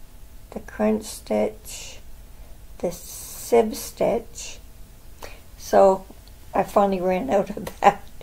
the crunch stitch, the sib stitch. So I finally ran out of that